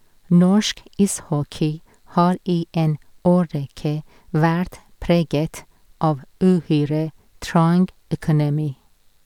Norsk ishockey har i en årrekke vært preget av uhyre trang økonomi.